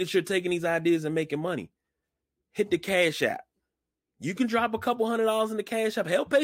that you're taking these ideas and making money. Hit the cash app. You can drop a couple hundred dollars in the cash app. Help pay